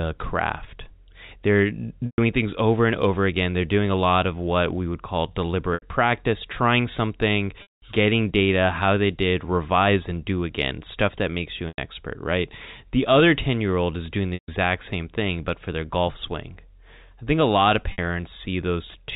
craft. They're doing things over and over again. They're doing a lot of what we would call deliberate practice, trying something, getting data, how they did, revise and do again, stuff that makes you expert, right? The other 10 year old is doing the exact same thing, but for their golf swing I think a lot of parents see those